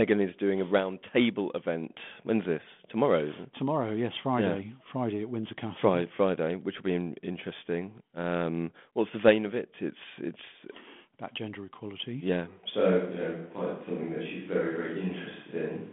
Meghan is doing a roundtable event. When's this? Tomorrow? Tomorrow, yes, Friday. Yeah. Friday at Windsor Castle. Friday, Friday which will be in- interesting. Um, what's the vein of it? It's it's about gender equality. Yeah, so you know, quite something that she's very very interested in.